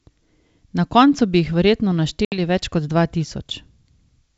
Na koncu bi jih verjetno našteli več kot dva tisoč.